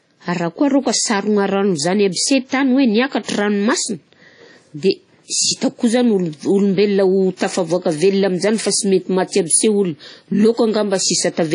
Raha koà rô ka sarogna rano zany aby se tany hoe niakatra ranomasigny de sy hitako zanyolo- olombel ho tafavôka vel aminjany fa sy mainsy maty aby se ol, lôko angamba sisa tavela